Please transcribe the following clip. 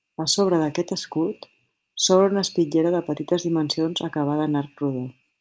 A sobre d'aquest escut, s'obre una espitllera de petites dimensions acabada en arc rodó.